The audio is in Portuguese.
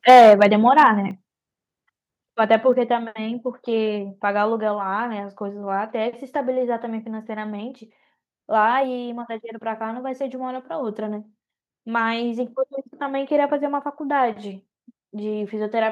é, vai demorar, né? Até porque também, porque pagar aluguel lá, né, as coisas lá, até se estabilizar também financeiramente lá e mandar dinheiro pra cá não vai ser de uma hora pra outra, né? Mas enquanto isso, eu também queria fazer uma faculdade de fisioterapia